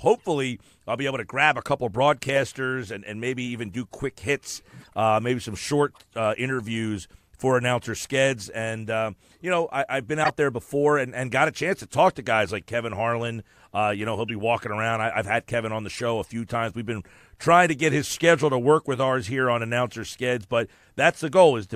hopefully, I'll be able to grab a couple broadcasters and, and maybe even do quick hits, uh, maybe some short uh, interviews for announcer Skeds. And, um, you know, I, have been out there before and, and got a chance to talk to guys like Kevin Harlan. Uh, you know, he'll be walking around. I, I've had Kevin on the show a few times. We've been trying to get his schedule to work with ours here on announcer Skeds, but that's the goal is to